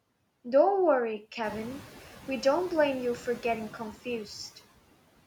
don't worry Kevin we don't blame you for getting confused